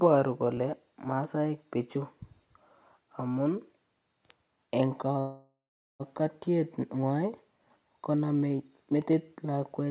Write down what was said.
Iboru kole maasaek biichu amun eng kokotiengwai koname metit lakwet,